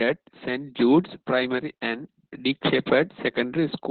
Saint Judes Primary and Dick Shepherd Secondary School